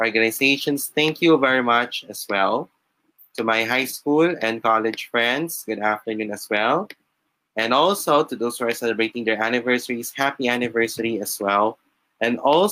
organizations, thank you very much as well to my high school and college friends, good afternoon as well. And also to those who are celebrating their anniversaries, happy anniversary as well. And also